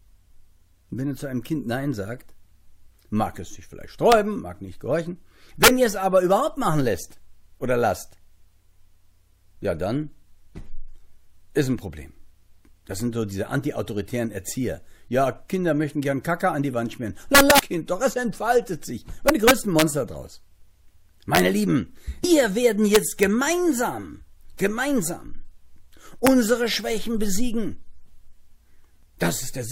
Und wenn ihr zu einem Kind Nein sagt, mag es sich vielleicht sträuben, mag nicht gehorchen. Wenn ihr es aber überhaupt machen lässt oder lasst, ja dann ist ein Problem. Das sind so diese antiautoritären Erzieher. Ja, Kinder möchten gern Kacke an die Wand schmieren. Lala, Kind, doch es entfaltet sich. Meine größten Monster draus. Meine Lieben, wir werden jetzt gemeinsam, gemeinsam unsere Schwächen besiegen. Das ist der